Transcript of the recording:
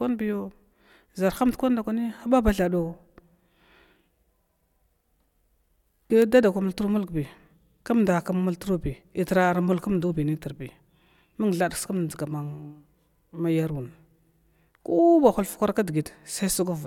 kwanbiya ʒar hamd kwan nda kwi huba thada me dada kwa muthru mulgi ltr ndkwani armulkumdubi, nitrbiya mun thada kskmd kdʒga ma yaruwan, kuba hulfa kwar kdgit sugwav